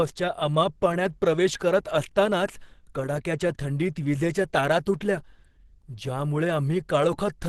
अमाप पाण्यात प्रवेश करत असतानाच कडाक्याच्या थंडीत विजेच्या तारा तुटल्या, ज्यामुळे आम्ही काळोखात